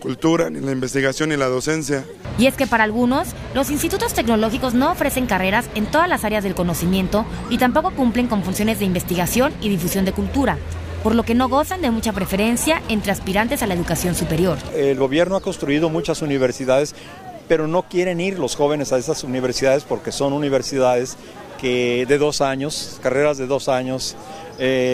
cultura, ni la investigación, ni la docencia. Y es que para algunos, los institutos tecnológicos no ofrecen carreras en todas las áreas del conocimiento y tampoco cumplen con funciones de investigación y difusión de cultura, por lo que no gozan de mucha preferencia entre aspirantes a la educación superior. El gobierno ha construido muchas universidades pero no quieren ir los jóvenes a esas universidades porque son universidades que de dos años, carreras de dos años, eh,